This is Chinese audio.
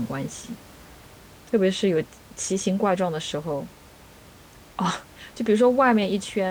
关系。特别是有奇形怪状的时候，就比如说外面一圈，